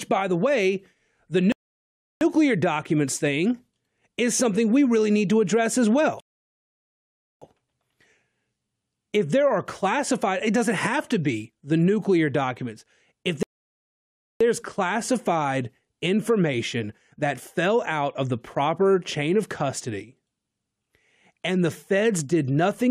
by the way, the nuclear documents thing is something we really need to address as well. If there are classified, it doesn't have to be the nuclear documents. If there's classified information that fell out of the proper chain of custody and the feds did nothing